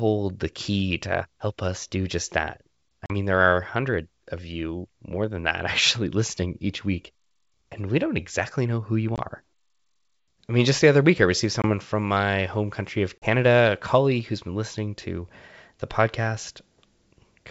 hold the key to help us do just that. I mean, there are a hundred of you, more than that, actually listening each week, and we don't exactly know who you are. I mean, just the other week, I received someone from my home country of Canada, a colleague who's been listening to the podcast